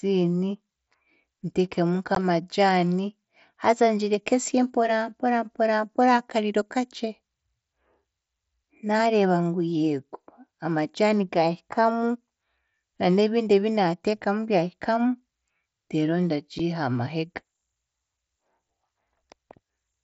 nteekemu nk'amagyani, haza ngire esye mporampora mporampora akariro kakye, naareeba ngu eego, amagyani ga hikamu na n'ebindi ebi naateekamu byahikamu, reero ndagiiha ha mahega.